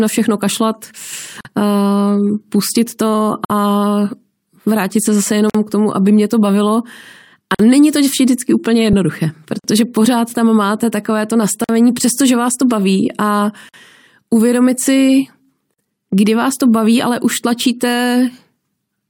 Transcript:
na všechno kašlat, uh, pustit to a vrátit se zase jenom k tomu, aby mě to bavilo. A není to vždycky úplně jednoduché, protože pořád tam máte takové to nastavení, přestože vás to baví a uvědomit si, kdy vás to baví, ale už tlačíte